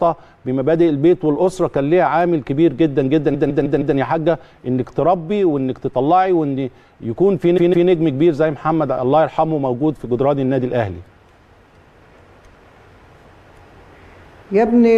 بمبادئ البيت والاسره كان ليها عامل كبير جدا جدا يا حاجه انك تربي وانك تطلعي وان يكون في نجم كبير زي محمد الله يرحمه موجود في جدران النادي الاهلي يا ابني